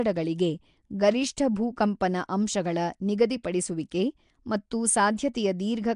ಕಟ್ಟಡಗಳಿಗೆ ಗರಿಷ್ಠ ಭೂಕಂಪನ ಅಂಶಗಳ ನಿಗದಿಪಡಿಸುವಿಕೆ ಮತ್ತು ಸಾಧ್ಯತೆಯ